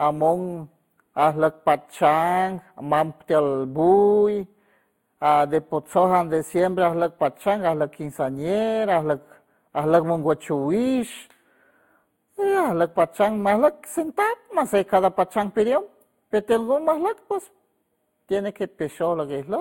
amon ajlack pachan mam tiel buy adepotchoj an diciembre ajlock pachan ajlock quinceañera, ajlock ajlock monguchu wish y ajlock pachan majlack sentad mashey cada pachan pidiem, petel ngu majlock ps tiene que pishoj laguejleck